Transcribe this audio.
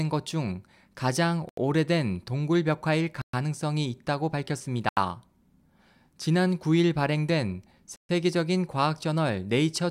것 중 가장 오래된 동굴 벽화일 가능성이 있다고 밝혔습니다. 지난 9일 발행된 세계적인 과학 저널 네이처